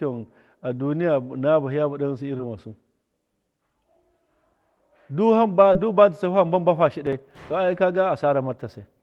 a duniya ɨna bahiya bɨɗa ghɨnsɨ irin wasu du hamba du badɨ tsahu hamba mbam ha shiɗai to ai kaga asara marta su